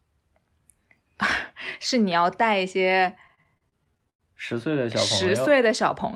是你要带一些十岁的小朋友，十岁的小朋